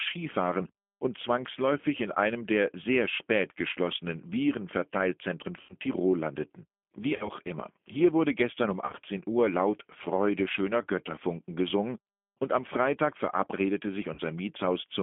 Skifahren und zwangsläufig in einem der sehr spät geschlossenen Virenverteilzentren von Tirol landeten. Wie auch immer. Hier wurde gestern um 18 Uhr laut Freude schöner Götterfunken gesungen und am Freitag verabredete sich unser Mietshaus zum